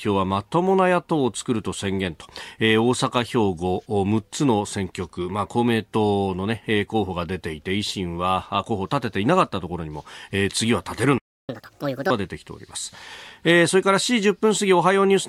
表はまともな野党を作ると宣言と、えー、大阪、兵庫6つの選挙区、まあ、公明党の、ね、候補が出ていて維新は候補を立てていなかったところにも、えー、次は立てるんだということが出てきております。えー、それから c 10分過ぎおはようニュース